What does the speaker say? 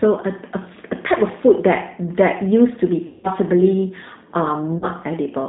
so a a a type of food that that used to be possibly um not edible